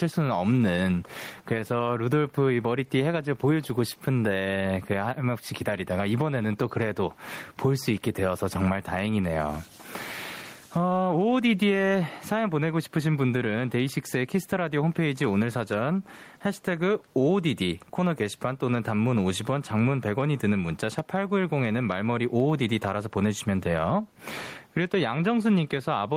수는 없는. 그래서 루돌프 이 머리띠 해가지고 보여주고 싶은데, 그 한없이 기다리다가 이번에는 또 그래도 볼 수 있게 되어서 정말 다행이네요. 어, OODD에 사연 보내고 싶으신 분들은 데이식스의 키스터라디오 홈페이지 오늘 사전 해시태그 OODD 코너 게시판 또는 단문 50원 장문 100원이 드는 문자 샵 8910에는 말머리 OODD 달아서 보내주시면 돼요. 그리고 또 양정수님께서 아버지